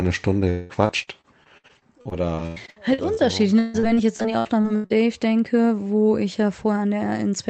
eine Stunde gequatscht, oder. Halt oder unterschiedlich, so. ne? Also, wenn ich jetzt an die Aufnahme mit Dave denke, wo ich ja vorher an der